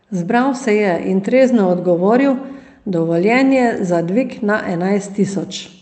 Zbral se je in trezno odgovoril, dovoljenje za dvig na enajst tisoč.